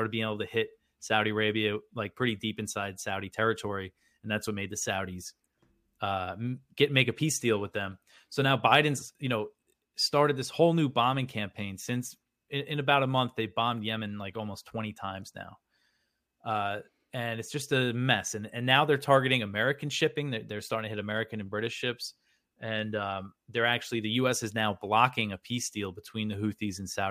being able to hit Saudi Arabia like pretty deep inside Saudi territory. And that's what made the Saudis uh, get make a peace deal with them. So now Biden's, you know, started this whole new bombing campaign since in, in about a month. They bombed Yemen like almost 20 times now uh, and it's just a mess. And, and now they're targeting American shipping. They're, they're starting to hit American and British ships. And um, they're actually, the U.S. is now blocking a peace deal between the Houthis and Saudi